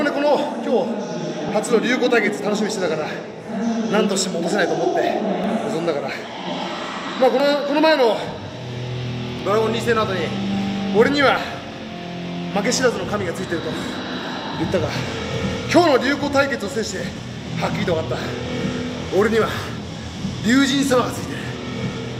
ねこの今日初の流行対決楽しみにしてたから何としても落とせないと思って臨んだからまあこのこの前のドラゴン2世の後に俺には負け知らずの神がついてると言ったが今日の流行対決を制してはっきりと分かった俺には龍神様がついてる